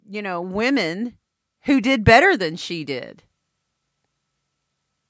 you know, women who did better than she did.